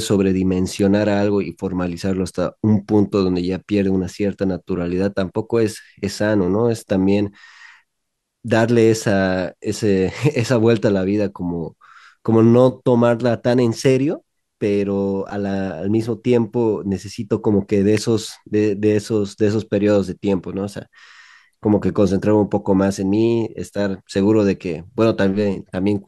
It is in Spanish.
sobredimensionar algo y formalizarlo hasta un punto donde ya pierde una cierta naturalidad tampoco es, es sano, ¿no? Es también darle esa, ese, esa vuelta a la vida, como, como no tomarla tan en serio, pero a la- al mismo tiempo necesito como que de esos, de, de esos, de esos periodos de tiempo, ¿no? O sea, como que concentrarme un poco más en mí, estar seguro de que, bueno, también, también